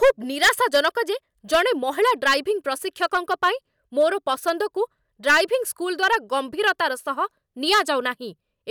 ଖୁବ୍ ନିରାଶାଜନକ ଯେ ଜଣେ ମହିଳା ଡ୍ରାଇଭିଂ ପ୍ରଶିକ୍ଷକଙ୍କ ପାଇଁ ମୋର ପସନ୍ଦକୁ ଡ୍ରାଇଭିଂ ସ୍କୁଲ୍ ଦ୍ୱାରା ଗମ୍ଭୀରତାର ସହ ନିଆଯାଉନାହିଁ,